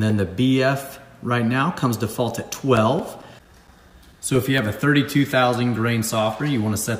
then the BF right now comes default at 12. So if you have a 32,000 grain softener, you wanna set